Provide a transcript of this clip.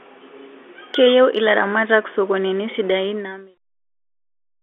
keyieu ilaramatak sokonini sidain namirie ntapuka enye